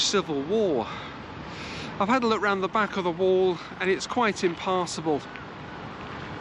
Civil War. I've had a look round the back of the wall and it's quite impassable.